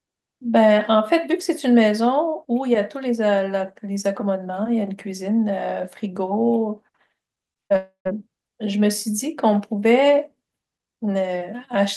Ben, en fait, vu que c'est une maison où il y a tous les, a- la- les accommodements, il y a une cuisine, euh, frigo, euh, je me suis dit qu'on pouvait euh,